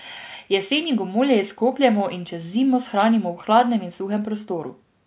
Jeseni gomolje izkopljemo in čez zimo shranimo v hladnem in suhem prostoru.